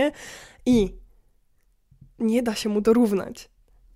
i nie da się mu dorównać.